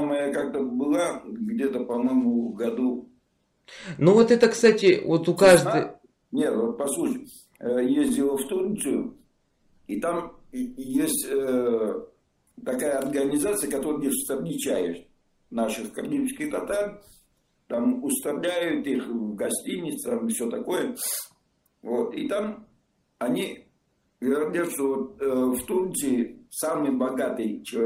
моя как-то была где-то, по-моему, году ну вот это, кстати, вот у каждой. А? Нет, вот послушай, э, ездила в Турцию, и там есть э, такая организация, которую где встречаешь наших крымских татар, там уставляют их в гостиницах, все такое. Вот. И там они говорят, что вот, э, в Турции самый богатый человек